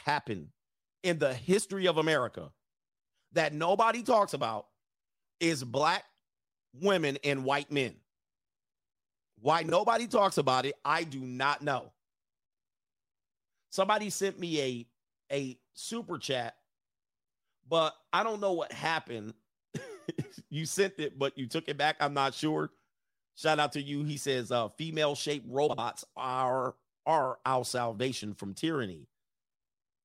happened in the history of America that nobody talks about is black women and white men. Why nobody talks about it, I do not know. Somebody sent me a a super chat but I don't know what happened. you sent it, but you took it back. I'm not sure. Shout out to you. He says, uh, female shaped robots are are our salvation from tyranny.